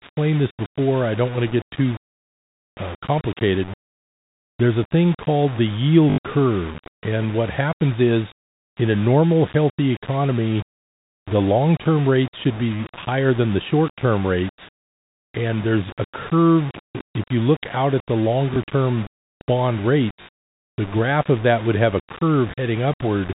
explain this before. I don't want to get too uh, complicated. There's a thing called the yield curve, and what happens is in a normal, healthy economy, the long term rates should be higher than the short term rates. And there's a curved, if you look out at the longer term bond rates, the graph of that would have a curve heading upward,